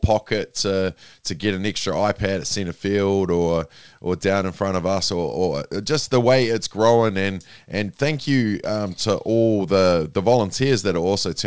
pocket to to get an extra iPad at centre field or or down in front of us or, or just the way it's growing. And and thank you um, to all the the volunteers that are also